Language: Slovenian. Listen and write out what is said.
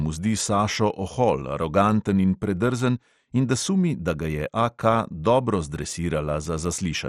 mu zdi sašo ohol, aroganten in predrzen in da sumi, da ga je AK dobro zdresirala za zaslišanje.